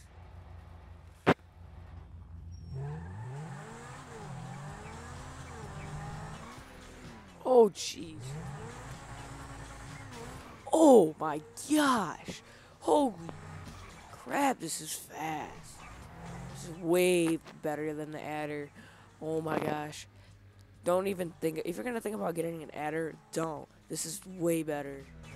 Oh, jeez. Oh my gosh. Holy crap, this is fast. This is way better than the adder. Oh my gosh. Don't even think, if you're going to think about getting an adder, don't. This is way better.